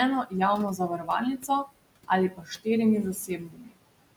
eno javno zavarovalnico ali pa štirimi zasebnimi.